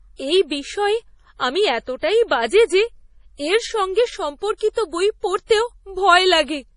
এই বিষয়ে আমি এতটাই বাজে যে এর সঙ্গে সম্পর্কিত বই পড়তেও ভয় লাগে।